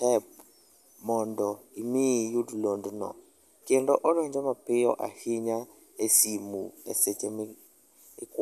steps mondo imi iyud londno. Kendo odonjo mapiyo ahinya e simu e seche